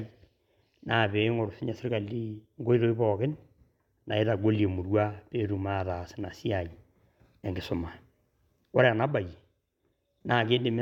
naa peingorr si ninye serikali enkoitoi pookin naitogolie murua peetum ataasa ina siaai enkisoma, ore ena baye naa keidimi